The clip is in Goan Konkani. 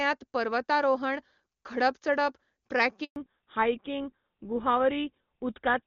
पर्वतारोहण, खडप चडप, ट्रेकिंग, हाइकिंग, गुहावरी, उदकांतले